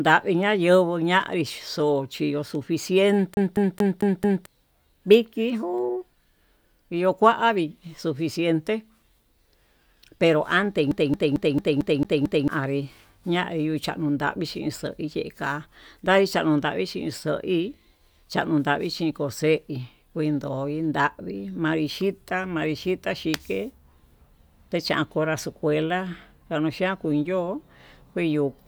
Xondavi nayenguo mayegui xhí, yo'o sugiente vikii yu'u yo kuavi sufiente pero ante ñanrí ñavii chin chakundavi chon keiká navi chakundavi chixoí, chakundavi chikoxeí kuindo ndavii ma'aixhita ma'íxhita vike tichankonra escuela, kanoxhian kuiyo ke yuu